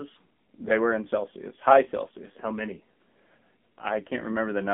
They were in Celsius, high Celsius. How many? I can't remember the